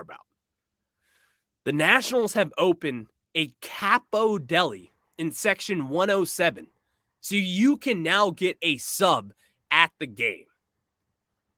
about. The Nationals have opened a Capo Deli in section 107. So you can now get a sub at the game.